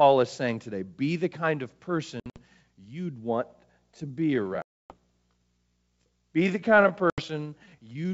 Paul is saying today Be the kind of person you'd want to be around. Be the kind of person you'd